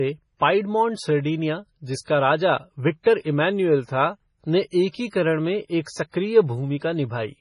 से Piedmont Sardinia जिसका राजा विक्टर एम्मनुऐल था ने एकीकरण में एक सक्रिय भूमिका निभाई।